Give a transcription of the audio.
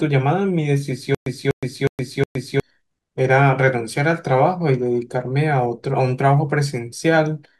tu llamada, mi decisión era renunciar al trabajo y dedicarme a otro, a un trabajo presencial